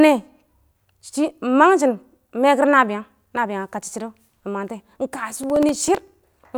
nɛ, ɪng mangshɪm ɪng mɛkɪr nabɪyang, nabɪyang a kadchɔ shɪdɔ mɪ mangtɛ, ɪng kashɔ wanɪ shɪrr, ɪng